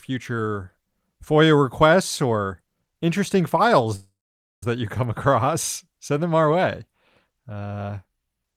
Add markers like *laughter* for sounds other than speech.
future FOIA requests or interesting files that you come *laughs* across, send them our way. Uh,